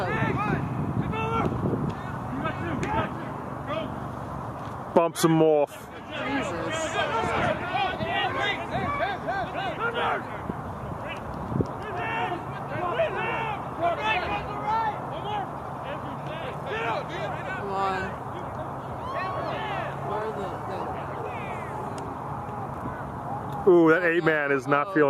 Bump some off. on Ooh, that eight man is not oh, feeling